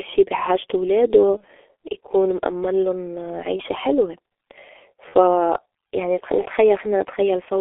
شي بي حاجة ولادو يكون مأمّنلُن عيشة حلوة. فا يعني نت- نتخيّل خلّينا نتخيّل سوا